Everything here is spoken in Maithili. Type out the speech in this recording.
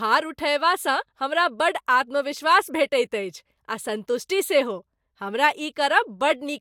भार उठयबा सँ हमरा बड़ आत्मविश्वास भेटैत अछि आ सन्तुष्टि सेहो। हमरा ई करब बड़ नीक